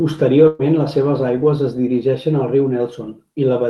Posteriorment les seves aigües es dirigeixen al riu Nelson i la